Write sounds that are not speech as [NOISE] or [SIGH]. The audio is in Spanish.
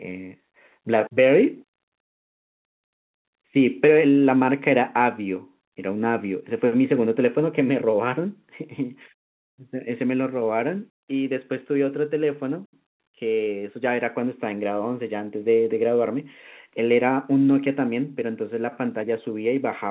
BlackBerry. Sí, pero el- la marca era Avio, era un Avio. Ese fue mi segundo teléfono que me robaron. [LAUGHS] Ese ese me lo robaron. Y después tuve otro teléfono, que eso ya era cuando estaba en grado 11, ya antes de, de graduarme. Él era un Nokia también, pero entonces la pantalla subía y bajaba.